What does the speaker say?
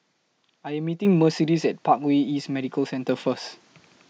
I Am meeting Mercedes At Parkway East Medical Centre First